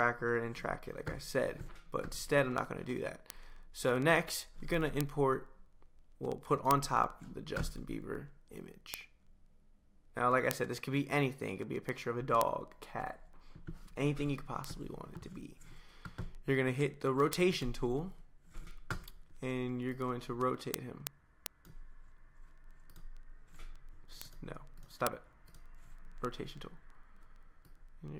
tracker and track it like I said, but instead I'm not going to do that. So next, you're going to import we'll put on top the Justin Bieber image. Now, like I said, this could be anything. It could be a picture of a dog, cat, anything you could possibly want it to be. You're going to hit the rotation tool and you're going to rotate him. No, stop it. Rotation tool. And you're